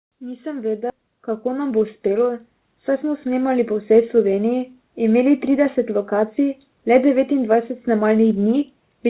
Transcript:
Nisem vedel, kako nam bo uspelo, saj smo snemali po vsej Sloveniji, imeli trideset lokacij, le devetindvajset snemalnih dni,